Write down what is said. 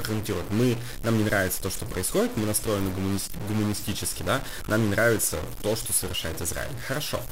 аргументируют, мы, нам не нравится то, что происходит, мы настроены гуманист, гуманистически, да, нам не нравится то, что совершает Израиль. Хорошо.